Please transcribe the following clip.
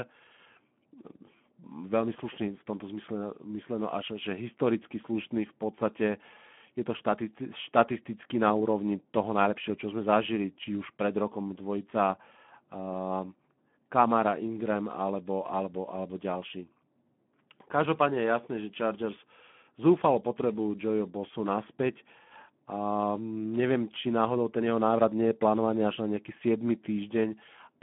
veľmi slušný v tomto zmysle mysleno až, že historicky slušný v podstate je to štatici, štatisticky na úrovni toho najlepšieho, čo sme zažili, či už pred rokom dvojica uh, Kamara, Ingram alebo, alebo, alebo ďalší. Každopádne je jasné, že Chargers zúfalo potrebujú Jojo Bosu naspäť. A um, neviem, či náhodou ten jeho návrat nie je plánovaný až na nejaký 7. týždeň,